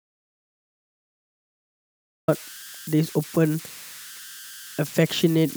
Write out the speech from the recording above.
not this open affectionate